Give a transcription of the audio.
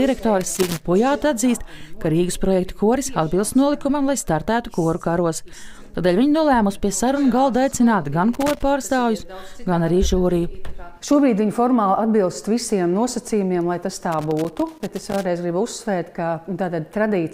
direktore Signa Pujāta atzīst, ka Rīgas projekta koris atbilst nolikumam, lai startētu koru karos. Tādēļ viņi nolēmusi pie sarunu galda aicināt gan koru pārstāvjus, gan arī žūriju. Šobrīd viņi formāli atbilst visiem nosacījumiem, lai tas tā būtu, bet es vēlreiz gribu uzsvērt, ka tāda tradīcija,